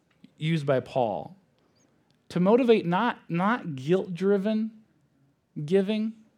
used by Paul to motivate not, not guilt driven giving,